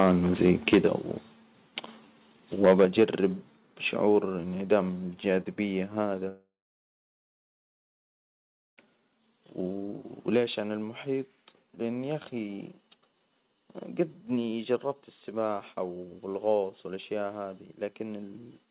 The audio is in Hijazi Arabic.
وزي كده، وأبي أجرب شعور انعدام الجاذبية هذا و ليش عن المحيط؟ لأن يا أخي، جدني جربت السباحة والغوص والأشياء هذى، لكن